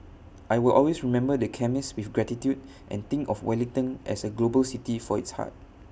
I will always remember the chemist with gratitude and think of Wellington as A global city for its heart